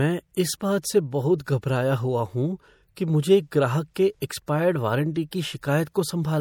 मैं इस बात से बहुत घबराया हुआ हूँ कि मुझे एक ग्राहक के एक्सपायर्ड वारंटी की शिकायत को संभालना